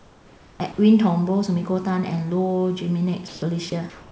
Edwin Thumboo Sumiko Tan and Low Jimenez Felicia